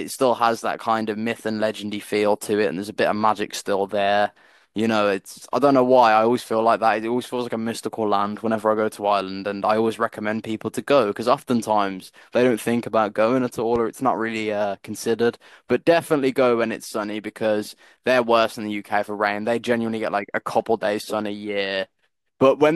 it still has that kind of myth and legendy feel to it, and there's a bit of magic still there. You know, it's I don't know why I always feel like that. It always feels like a mystical land whenever I go to Ireland, and I always recommend people to go because oftentimes they don't think about going at all, or it's not really uh, considered. But definitely go when it's sunny because they're worse than the UK for rain. They genuinely get like a couple days sun a year, but when